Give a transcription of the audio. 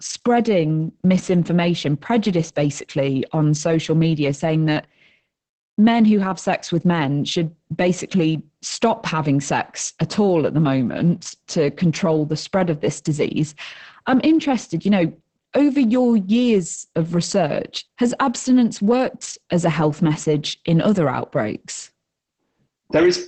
spreading misinformation, prejudice basically, on social media, saying that men who have sex with men should basically stop having sex at all at the moment to control the spread of this disease. I'm interested, you know, over your years of research, has abstinence worked as a health message in other outbreaks? There is